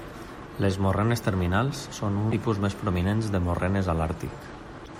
Les morrenes terminals són un tipus més prominents de morrenes a l’Àrtic.